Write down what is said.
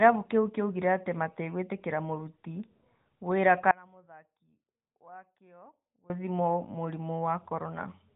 Kĩrabu kĩu kĩaugire atĩ metigũĩtĩkĩria mũruti wĩra kana gũthimwo mũrimũ wa Korona.